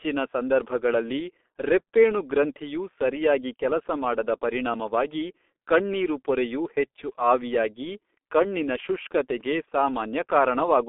ಸಂದರ್ಭಗಳಲ್ಲಿ ರೆಪ್ಪೇಣು ಗ್ರಂಥಿಯು ಸರಿಯಾಗಿ ಕೆಲಸ ಮಾಡದ ಪರಿಣಾಮವಾಗಿ ಕಣ್ಣೀರು ಪೂರೆಯು ಹೆಚ್ಚು ಆವಿಯಾಗಿ ಕಣ್ಣಿನ ಶುಷ್ಕತೆಗೆ ಸಾಮಾನ್ಯ ಕಾರಣವಾಗುತ್ತದೆ